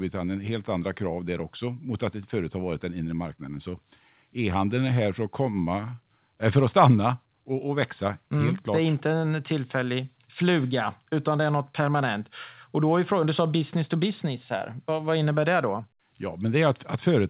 Storbritannien. Helt andra krav där också mot att ett företag varit den inre marknaden. Så e-handeln är här för att komma, eh, för att stanna och, och växa. Mm, helt klart. Det är inte en tillfällig fluga, utan det är något permanent. Och då är frågan, du sa business to business här. Vad, vad innebär det då? Ja, men det är att, att,